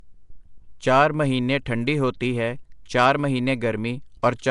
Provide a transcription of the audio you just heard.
ਚਾਰ ਮਹੀਨੇ ਠੰਢੀ ਹੋਤੀ ਹੈ, ਚਾਰ ਮਹੀਨੇ ਗਰਮੀ, ਔਰ